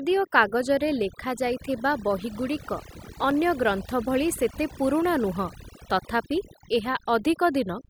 ଯଦିଓ କାଗଜରେ ଲେଖାଯାଇଥିବା ବହିଗୁଡ଼ିକ ଅନ୍ୟ ଗ୍ରନ୍ଥଭଳି ସେତେ ପୁରୁଣା ନୁହଁ ତଥାପି ଏହା ଅଧିକ ଦିନ